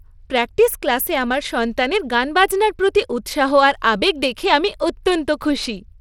Practice ক্লাসে আমার সন্তানের গানবাজনার প্রতি উৎসাহ আর আবেগ দেখে আমি অত্যন্ত খুশি।